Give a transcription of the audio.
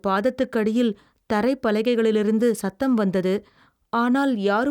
பாதத்துக்கடியில் தரை பலகைகளிலிருந்து சத்தம் வந்தது, ஆனால் யாரும்